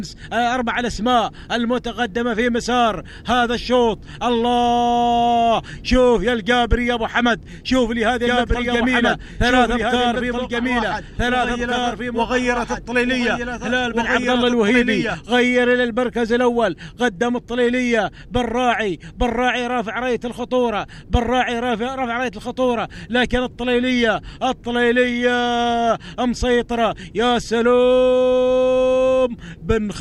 آه، أربع الأسماء المتقدمة في مسار الجبار هذا الشوط الله شوف يا الجابري يا ابو حمد شوف لي هذه اللقطه الجميله ثلاث ابكار في موقع واحد وغيرت وغيرت الطليليه هلال بن عبد الله الوهيبي غير الى المركز الاول قدم الطليليه بالراعي بالراعي رافع رايه الخطوره بالراعي رافع رافع رايه الخطوره لكن الطليليه الطليليه مسيطره يا سلام بن